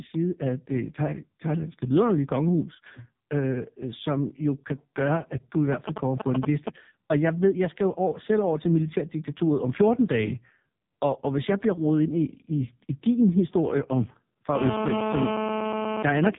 side af det thai, thailandske vidunderlige kongehus, øh, øh, som jo kan gøre, at du i hvert fald kommer på en liste. Og jeg ved, jeg skal jo over, selv over til militærdiktaturet om 14 dage, og, og hvis jeg bliver rodet ind i, i, i din historie om fra Østrig, som jeg anerkender